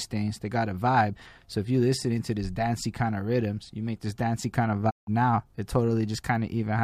things, they got a vibe. So if you listen into this dancey kind of rhythms, you make this dancey kind of vibe now, it totally just kind of even